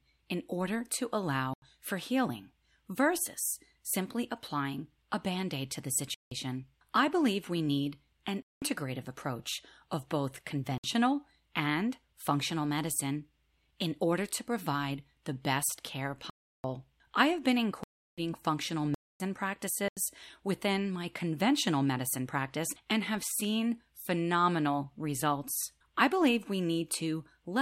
in order to allow for healing versus simply applying a band aid to the situation. I believe we need an integrative approach of both conventional and functional medicine in order to provide the best care possible. I have been incorporating functional medicine practices within my conventional medicine practice and have seen phenomenal results. I believe we need to